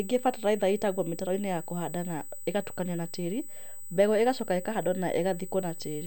Kaingĩ fatalaitha ĩitagwo mitaroinĩ ya kũhanda na ũgatukanwo na tĩĩri; mbegũ ĩgacoka ĩkahandwo na ĩgathikwo na tĩĩri.